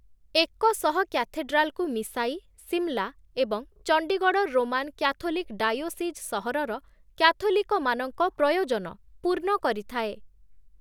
ଏକଶହ କ୍ୟାଥେଡ୍ରାଲକୁ ମିଶାଇ, ସିମଲା ଏବଂ ଚଣ୍ଡୀଗଡ଼଼ ରୋମାନ କ୍ୟାଥୋଲିକ ଡାଇଓସିଜ୍ ସହରର କ୍ୟାଥୋଲିକମାନଙ୍କ ପ୍ରୟୋଜନ ପୂର୍ଣ୍ଣ କରିଥାଏ ।